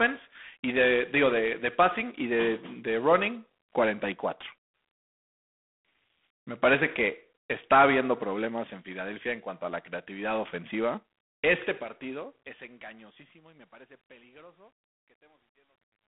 offense y de, digo, de, passing y de, running, 44. Me parece que está habiendo problemas en Filadelfia en cuanto a la creatividad ofensiva. Este partido es engañosísimo y me parece peligroso que estemos diciendo que